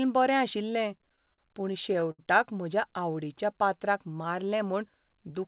बरें आशिल्लें, पूण शेवटाक म्हज्या आवडीच्या पात्राक मारलें म्हूण